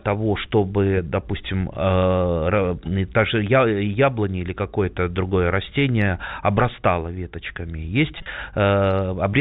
того, чтобы, допустим, даже э, же яблони или какое-то другое растение обрастало веточками. Есть э, обрезка